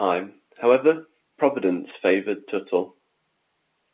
time; however, providence favored Tuttle.